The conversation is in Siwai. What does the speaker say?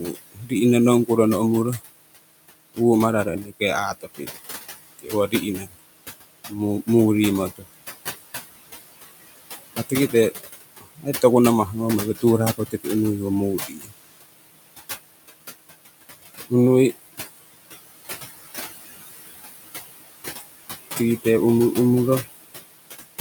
ri'nonong ku rono umuro uumararo eneke aatopiring ti owo rihnnono muurimo tuuku impa tikiteko ai tokunamah ngommo roki tuurapu tiiki unuuyu muuring unnuii tikite ummuro